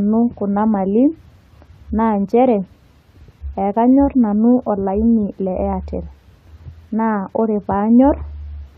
nanu kuna mali naa njere, ekanyor nanu olaini le Airtel. Naa ore paanyor,